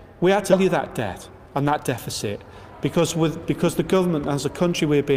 we had to value that debt and that deficit because, with, because the government, as a country, we were being